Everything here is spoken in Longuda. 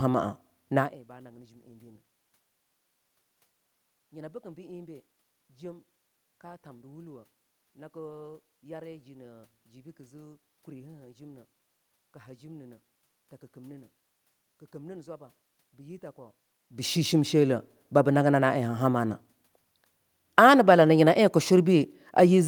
hama a na en ba nagin jim enbine nyina bikim bii enbe jem ka tamdi wulwoh naki yari jino jibe ki zino kurihejimne ka hajimne takii kimnine kii kiminin zwaba biyi tako bi shi shim shile babi nagina na en han hamana ana balana nyina en ki shurbi a yi